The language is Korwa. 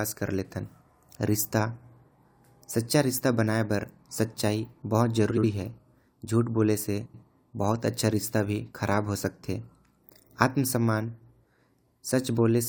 कर लेथी। सच्चा रिश्ता बनाये बर सच्चाई बहुत जरुरी है। झूठ भोलेले बहुत अच्छा रिश्ते भी खराब होथे। आत्मसम्मान सच बोले